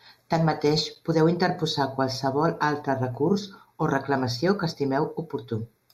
Tanmateix, podeu interposar qualsevol altre recurs o reclamació que estimeu oportú.